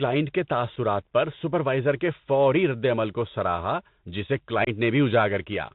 Client کے تاثرات پر سپروائزر کے فوری ردعمل کو سراہا جسے کلائنٹ نے بھی اجاگر کیا۔